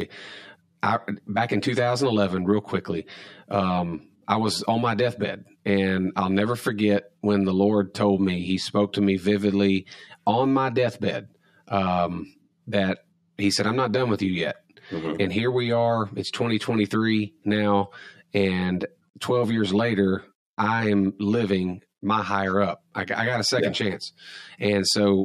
I, back in 2011, real quickly, um, I was on my deathbed, and I'll never forget when the Lord told me He spoke to me vividly on my deathbed um, that He said, "I'm not done with you yet." Mm-hmm. And here we are. It's 2023 now, and 12 years later, I am living my higher up. I, I got a second yeah. chance. And so